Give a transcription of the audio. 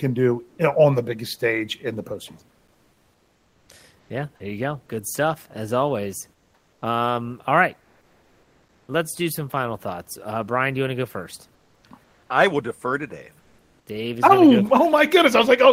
can do on the biggest stage in the postseason. Yeah, there you go. Good stuff as always. Um, all right. Let's do some final thoughts. Uh, Bryan, do you want to go first? I will defer to Dave. Dave is. Oh, go. oh my goodness! I was like, oh